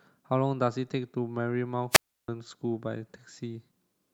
how long does it take to Marymount School by taxi